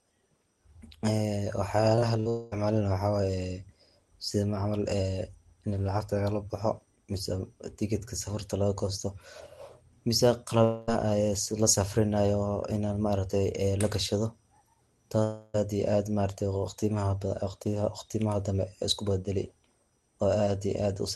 Ee waxyalaha lagu isticmaalana waxaa waye ee sidi camal ee mel lacagta lagala baxo mise tigitka safarta lagagosto mise qalabyaha lasafrinaya ma aragte ee lagashado. Taas aad iyo aad ma aragte waqtimaha kale isku badali oo aad iyo aad u